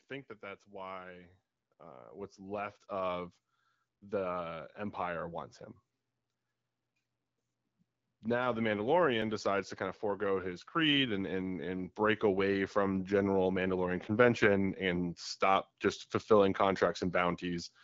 think that that's why uh, what's left of the Empire wants him now the Mandalorian decides to kind of forego his creed and and and break away from general Mandalorian convention and stop just fulfilling contracts and bounties